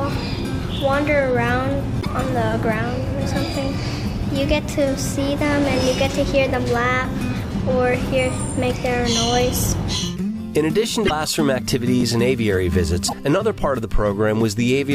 wander around on the ground or something. You get to see them and you get to hear them laugh or hear make their noise. In addition classroom activities and aviary visits, another part of the program was the